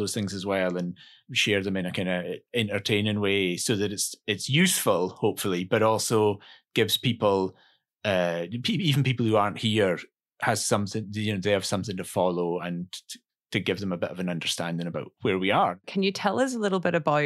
those things as well and share them in a kind of entertaining way so that it's it's useful, hopefully, but also gives people, uh, even people who aren't here, has something you know they have something to follow and to give them a bit of an understanding about where we are. Can you tell us a little bit about,